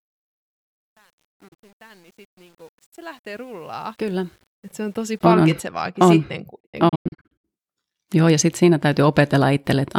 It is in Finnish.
että hei mä keksin tän ja mä mm. keksin mm. tän, niin sitten niinku, sit se lähtee rullaa. Kyllä. Et se on tosi palkitsevaakin on, sitten kuitenkin. On. Joo, ja sitten siinä täytyy opetella itselle, että